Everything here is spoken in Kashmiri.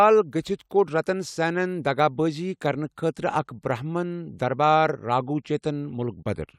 کال گٔژِھتھ، کوٚڑ رَتن سیٚنن دغا بٲزی کرنہٕ خٲطرٕ اَکھ برٛہمن دربٲرِ راگھو چیتن مٗلك بدر۔